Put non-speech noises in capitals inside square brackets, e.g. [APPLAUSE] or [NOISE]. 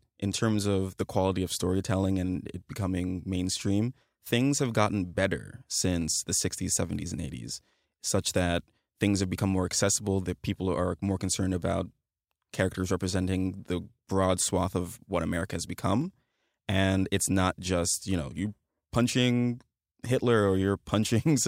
in terms of the quality of storytelling and it becoming mainstream, things have gotten better since the 60s, 70s, and 80s, such that things have become more accessible, that people are more concerned about characters representing the broad swath of what America has become. And it's not just, you know, you punching Hitler or you're punching [LAUGHS] Saddam